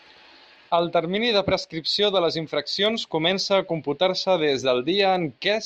El termini de prescripció de les infraccions comença a computar-se des del dia en què